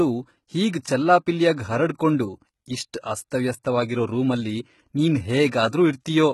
ಹೀಗ್ ಚೆಲ್ಲಾಪಿಲ್ಲಿಯಾಗ್ ಹರಡ್ಕೊಂಡು ಇಷ್ಟ್ ಅಸ್ತವ್ಯಸ್ತವಾಗಿರೋ ರೂಮಲ್ಲಿ ನೀನ್ ಹೇಗಾದ್ರೂ ಇರ್ತೀಯೋ?!